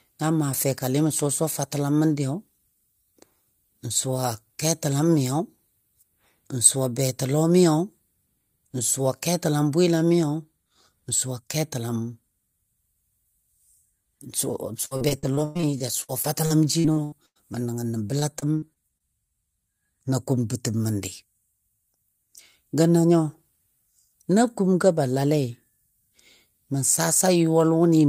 nan maa fɛkalɨ mə suwa suwa fatəlam məndiyo, n suwa ketəlam miyo, n suwa betəlɔmiyo, n suwa ketəlam bwɨlamiyo n suwa betilɔmi ja suwa, fatəlam jino mən nəngnɔ bəlatəm na kum bətəm məndiyo. Gənanyo na kumgɔ ba lalei, mə saa saa yʊwal wʊ nɨmən